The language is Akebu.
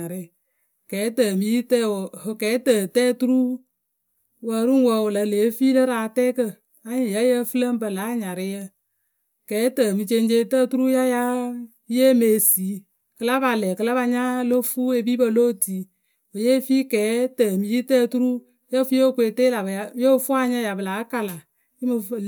anyarɩ kɛɛtǝtǝ wǝǝ, oturu wǝ rǝ ŋ wǝ wǝ le lée fii lǝ rǝ atɛɛkǝ anyɩŋ ya yǝ fǝ lǝ ŋ pǝ lǎ anyarɩyǝ kɛɛtǝmǝceŋceŋtǝ oturu ya ya ye mǝ esi kɨ la pa lɛ kɨ la pa nya lo fuu epipǝ lo otui. Wǝ́ ye fii kɛɛtǝmǝyitǝ oturu yǝ fǝ yo ku eteelapǝ yo fuu anyaŋ pǝ ya láa kala